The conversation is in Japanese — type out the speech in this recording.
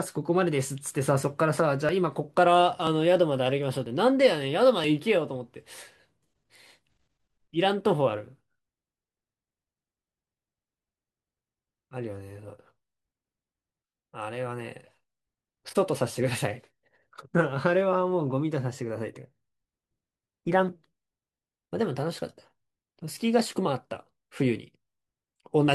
スここまでですっつってさ、そっからさ、じゃあ今こっからあの宿まで歩きましょうって。なんでやねん、宿まで行けよと思って。いらん徒歩ある。あるよね。そうあれはね、ストとさせてください。あれはもうゴミとさせてくださいって。いらん。まあ、でも楽しかった。スキー合宿もあった。冬に。同